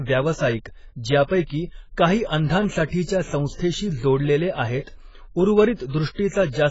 व्यावसायिक, ज्यापैकी काही अंधांसाठीच्या संस्थेशी जोडलेले आहेत, उर्वरित दृष्टीचा